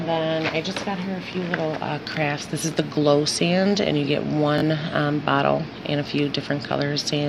then I just got her a few little uh, crafts. This is the glow sand, and you get one um, bottle and a few different colors sand.